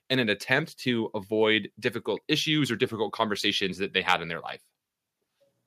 in an attempt to avoid difficult issues or difficult conversations that they had in their life.